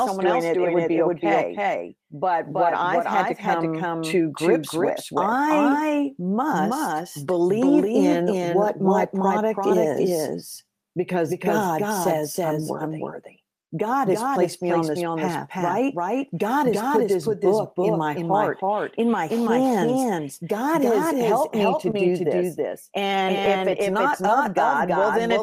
someone else doing it, it would be okay. But what I've had to come to grips with, I must believe in what my product is because God says I'm worthy. God has placed me on this path, right? God has put this book in my heart, in my hands. God has helped me to do this. And if it's not of God, well, then it's